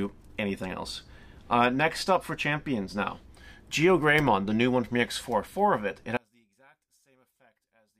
anything else. Uh, next up for champions now. Geo Greymon, the new one from EX4 four of it, it has the exact same effect as the